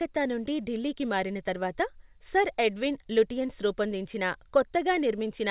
కలకత్తా నుండి ఢిల్లీకి మారిన తర్వాత, సర్ ఎడ్విన్ లుటియన్స్ రూపొందించిన కొత్తగా నిర్మించిన